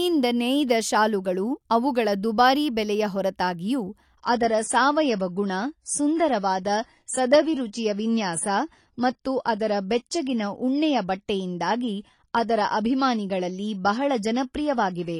ಕೈಯಿಂದ ನೇಯ್ದ ಶಾಲುಗಳು ಅವುಗಳ ದುಬಾರಿ ಬೆಲೆಯ ಹೊರತಾಗಿಯೂ, ಅದರ ಸಾವಯವ ಗುಣ, ಸುಂದರವಾದ, ಸದಭಿರುಚಿಯ ವಿನ್ಯಾಸ ಮತ್ತು ಅದರ ಬೆಚ್ಚಗಿನ ಉಣ್ಣೆಯ ಬಟ್ಟೆಯಿಂದಾಗಿ ಅದರ ಅಭಿಮಾನಿಗಳಲ್ಲಿ ಬಹಳ ಜನಪ್ರಿಯವಾಗಿವೆ.